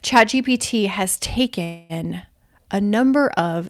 ChatGPT has taken a number of